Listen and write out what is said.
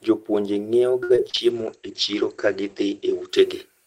jopuonje nyiewo ga chiemo e chiro ka gidhi e ute gi